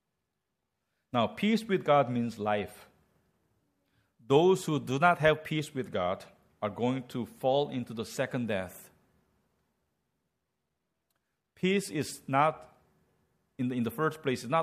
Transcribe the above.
Now, peace with God means life. Those who do not have peace with God are going to fall into the second death Peace is not, in the, in the first place, it's not,